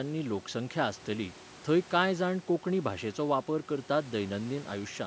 लोकसंख्या आसतली, थंय कांय जाण कोंकणी भाशेचो वापर करतात दैनंदिन आयुश्यांत